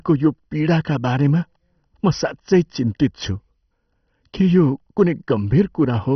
यो पीडाका बारेमा म साँच्चै चिन्तित छु। के यो कुनै गम्भीर कुरा हो?